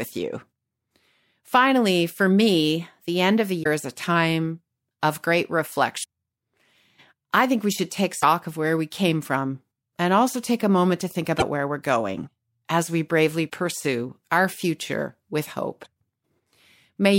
with you. Finally, for me, the end of the year is a time of great reflection. I think we should take stock of where we came from and also take a moment to think about where we're going as we bravely pursue our future with hope. May